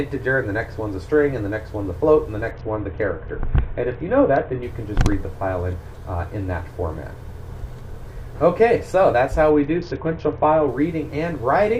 integer, and the next one's a string, and the next one's a float, and the next one's a character. And if you know that, then you can just read the file in, uh, in that format. Okay, so that's how we do sequential file reading and writing.